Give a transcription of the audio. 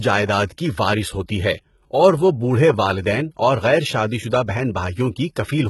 جائیداد کی وارث ہوتی ہے اور وہ بوڑھے والدین اور غیر شادی شدہ بہن بھائیوں کی کفیل